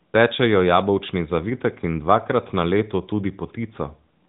Pečejo jabolčni zavitek in dvakrat na leto tudi potico.